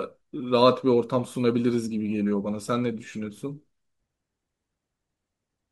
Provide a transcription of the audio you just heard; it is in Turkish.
rahat bir ortam sunabiliriz gibi geliyor bana. Sen ne düşünüyorsun?